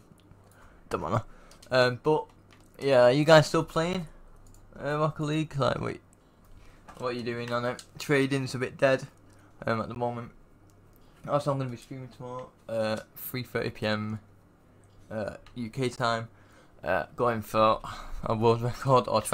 Don't matter. Um, but yeah, are you guys still playing uh, Rocket League? Like, wait, what are you doing on it? Trading's a bit dead um, at the moment. Also, I'm going to be streaming tomorrow, uh, 3:30 p.m. Uh, UK time. Uh, going for a world record or trying